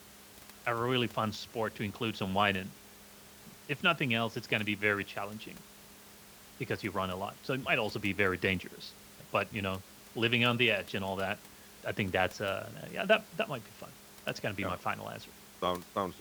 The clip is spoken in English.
a really fun sport to include some wine in. If nothing else, it's going to be very challenging because you run a lot. So it might also be very dangerous. But you know, living on the edge and all that, I think that's uh yeah that that might be fun. That's going to be yeah. my final answer sounds sounds